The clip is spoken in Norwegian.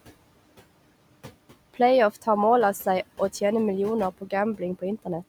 Playoff tar mål av seg å tjene millioner på gambling på internett.